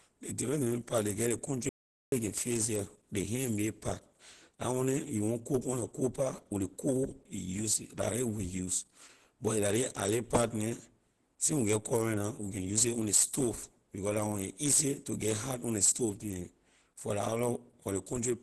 Ley different different pot ley get ley country ley can fix here ley hand made pot la one neh you want cook on your coal pot with ley coal you use it la a we can use but if la ley alley pot neh since we get since we get current na we can use it on ley stove because la one a easy to get hat on ley stove than for la other for ley country